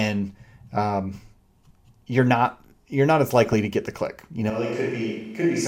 then um, you're not you're not as likely to get the click. You know, it could be could be